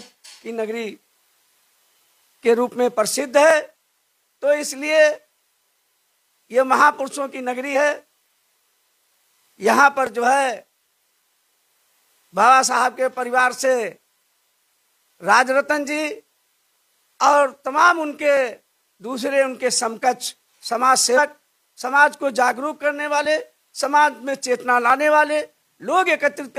की नगरी के रूप में प्रसिद्ध है तो इसलिए ये महापुरुषों की नगरी है यहाँ पर जो है बाबा साहब के परिवार से राजरतन जी और तमाम उनके दूसरे उनके समकक्ष समाज सेवक समाज को जागरूक करने वाले समाज में चेतना लाने वाले लोग एकत्रित